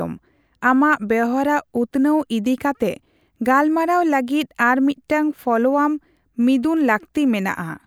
ᱟᱢᱟᱜ ᱵᱮᱣᱦᱟᱨ ᱩᱛᱱᱟᱹᱣ ᱤᱫᱤ ᱠᱟᱛᱮᱜ ᱜᱟᱞᱢᱟᱨᱟᱣ ᱞᱟᱹᱜᱤᱫ ᱟᱨᱢᱤᱫ ᱴᱟᱝ ᱯᱷᱚᱞᱳ ᱟᱢ ᱢᱤᱫᱩᱱ ᱞᱟᱹᱠᱛᱤ ᱢᱮᱱᱟᱜᱼᱟ ᱾